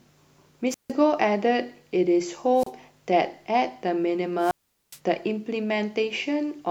Goh added it is hoped that at the minimum the implementation